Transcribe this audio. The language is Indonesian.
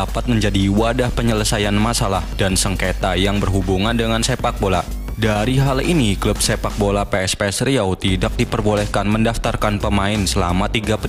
dapat menjadi wadah penyelesaian masalah dan sengketa yang berhubungan dengan sepak bola dari hal ini, klub sepak bola PSPS Riau tidak diperbolehkan mendaftarkan pemain selama tiga